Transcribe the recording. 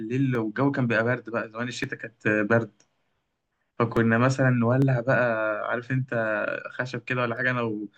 بالليل والجو كان بيبقى برد بقى زمان الشتاء كانت برد فكنا مثلا نولع بقى عارف انت خشب كده ولا حاجه انا و-